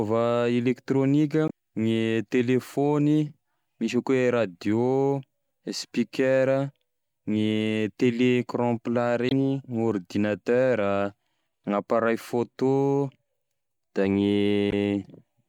fitaova elektrônika: gne telefony, misy ao koa e radio, speaker, gne tele ecran plat reny, gn'ordinatera, gn'appareil photo, da gne